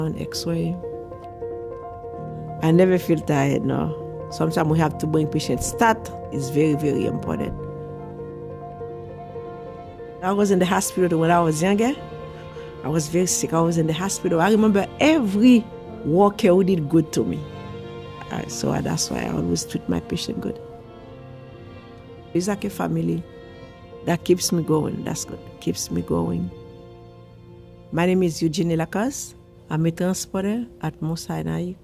X-ray. I never feel tired, no. Sometimes we have to bring patients. Start is very, very important. I was in the hospital when I was younger. I was very sick. I was in the hospital. I remember every worker who did good to me. Uh, so that's why I always treat my patient good. It's like a family that keeps me going. That's good. Keeps me going. My name is Eugenie Lacoste. I'm a transporter at Mount Sinai,